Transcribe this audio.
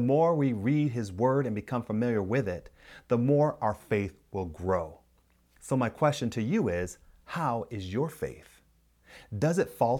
more we read his word and become familiar with it, the more our faith will grow. So my question to you is, how is your faith? Does it